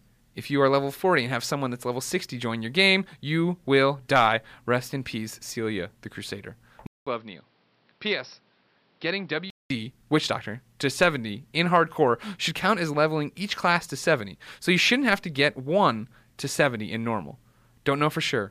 if you are level 40 and have someone that's level 60 join your game, you will die. Rest in peace, Celia the Crusader. Much love, Neil. P.S. Getting WD, Witch Doctor, to 70 in hardcore should count as leveling each class to 70. So you shouldn't have to get 1 to 70 in normal. Don't know for sure,